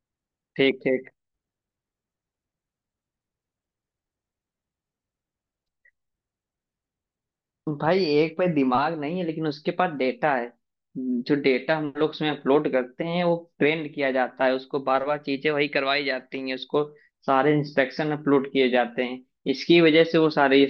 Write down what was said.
ठीक ठीक भाई एक पे दिमाग नहीं है लेकिन उसके पास डेटा है जो डेटा हम लोग उसमें अपलोड करते हैं वो ट्रेंड किया जाता है उसको बार बार चीजें वही करवाई जाती हैं उसको सारे इंस्ट्रक्शन अपलोड किए जाते हैं इसकी वजह से वो सारे ये